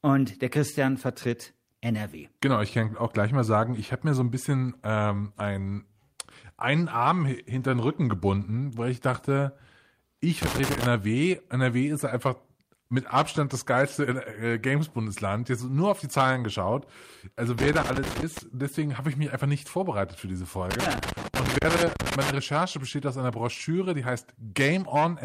und der Christian vertritt NRW. Genau, ich kann auch gleich mal sagen, ich habe mir so ein bisschen ähm, ein, einen Arm hinter den Rücken gebunden, weil ich dachte, ich vertrete NRW. NRW ist einfach mit Abstand das geilste äh, äh, Games-Bundesland. Jetzt nur auf die Zahlen geschaut. Also wer da alles ist. Deswegen habe ich mich einfach nicht vorbereitet für diese Folge. Ja. Und werde, meine Recherche besteht aus einer Broschüre, die heißt Game on